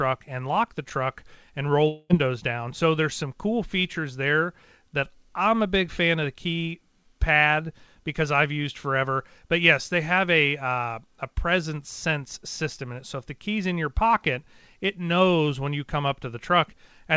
truck and lock the truck and roll windows down. So there's some cool features there that I'm a big fan of the key pad because I've used forever. But yes, they have a uh, a presence sense system in it. So if the key's in your pocket, it knows when you come up to the truck,